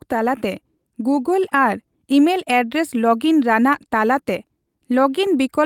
ᱛᱟᱞᱟᱛᱮ, ᱜᱩᱜᱚᱞ ᱟᱨ email address login ᱨᱟᱱᱟᱜ ᱛᱟᱞᱟ ᱛᱮ ᱞᱚᱜᱤᱱ ᱵᱤᱠᱞᱚᱯ